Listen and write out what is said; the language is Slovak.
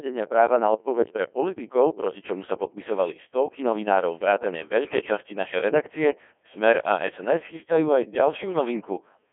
zavedenia práva na odpoveď pre politikov, proti čomu sa podpisovali stovky novinárov vrátane veľkej časti našej redakcie, Smer a SNS chystajú aj ďalšiu novinku.